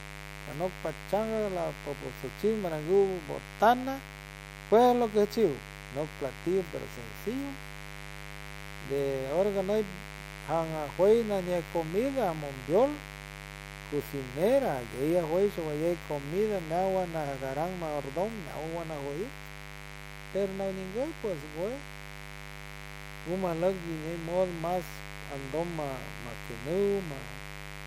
anop pachanga la potosochin gui maranguy botana fue de le quechiw anop platillo pero sencillo de organganuy ja na jiew najñey comida amombea cocinera y ella guey shoayey comida meowan nejnajara mayordom meowan ajuich pero raninguy pues guoy guma leok guiñej mon más andoma makiennuw ma.